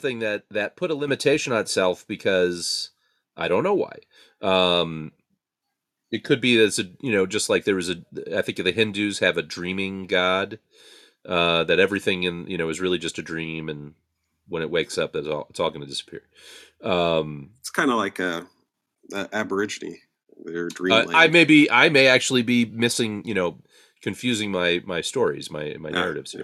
that that put a limitation on itself because I don't know why. Um, it could be that it's a you know just like there was a I think the Hindus have a dreaming god uh, that everything in you know is really just a dream and when it wakes up it's all it's all going to disappear. Um, it's kind of like a, a, Aborigine, their dreamland. Uh, I may be, I may actually be missing, you know, confusing my my stories, my my ah, narratives here.